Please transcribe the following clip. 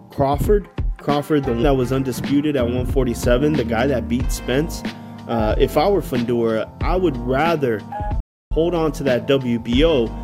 Crawford? Crawford, the one that was undisputed at 147, the guy that beat Spence. Uh, if I were Fundora, I would rather hold on to that WBO